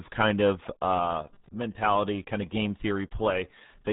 of kind of uh, mentality, kind of game theory play that you